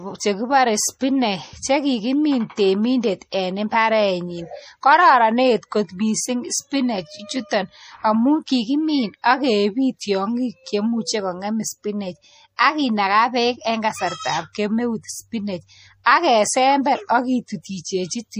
kikuren spinach chekikimin temindet en imbarenyin kororonen kot missing spinach ijuton amun kikimin ak kebit tiongik cheimuche kongem spinach ak kinakaa beek en kasartab kemeut spinach ak kesember ak kitutjineji